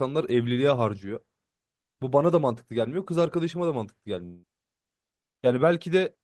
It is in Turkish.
insanlar evliliğe harcıyor. Bu bana da mantıklı gelmiyor, kız arkadaşıma da mantıklı gelmiyor. Yani belki de